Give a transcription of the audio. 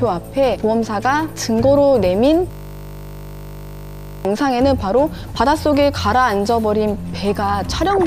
앞에 보험사가 증거로 내민 영상에는 바로 바닷속에 가라앉아버린 배가 촬영되어